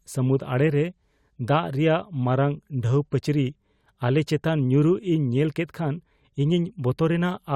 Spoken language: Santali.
ᱥᱟᱹᱢᱩᱫ ᱟᱲᱮ ᱨᱮ ᱫᱟᱜ ᱨᱮᱭᱟᱜ ᱢᱟᱨᱟᱝ ᱰᱷᱟᱹᱣ ᱯᱟᱹᱪᱨᱤ ᱟᱞᱮ ᱪᱮᱛᱟᱱ ᱧᱩᱨᱩᱜ ᱤᱧ ᱧᱮᱞ ᱠᱮᱫ ᱠᱷᱟᱱ ᱤᱧᱤᱧ ᱵᱚᱛᱚᱨᱮᱱᱟ